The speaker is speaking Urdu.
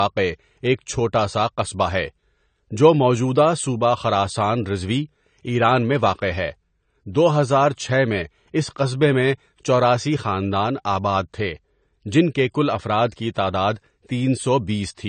واقع ایک چھوٹا سا قصبہ ہے جو موجودہ صوبہ خراسان رضوی، ایران میں واقع ہے دو ہزار چھ میں اِس قصبے میں چوراسی خاندان آباد تھے جن کے کل افراد کی تعداد تین سو بیس تھی.